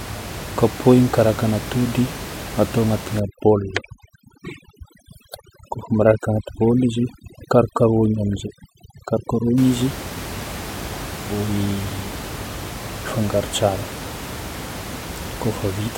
Kapohigna karakan'atody, atao agnatina bol. Kôfa miraraka agnaty bol izy, karokarohigna amizay. Karokarohigna izy mbô hifangaro tsara. Kôfa vita